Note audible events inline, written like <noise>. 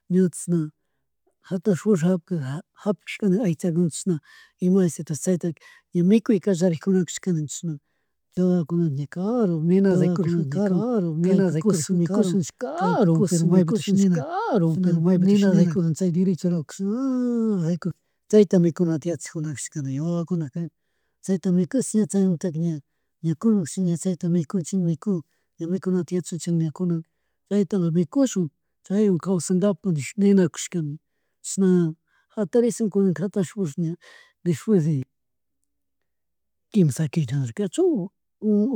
ña chishna jatarish <unintelligible> japishka nin aykchakuna chishna jatarish volash hapishka nina chishna aychakuna chushna <noise> ima chinashna <noise> ima disosito chayta ña mikuy callarisjun kashkarijuna kashka nin chashna <noise> wawa kuna ña karumun <unintelligible> karu kaypi kushash mikushun nish, karumun pero maypiktishi ninaka chishna nina yaykumanta chay derecho lado kashnala yakug chayta mikukta yachakjuna kashkani wawakuna chayta mikush chaymantakamikuna yachajunakashka wawakuna chayta mikush chaymanta kunan shi ña chayta mikunchik mikun ña mikunata ña mikunta chayta mikushun chaywan kawsagapak ninakushka chashna, jatarishun kunanka jatarish purish ña <noise> despues de <noise> quinsa quilla nirkachu o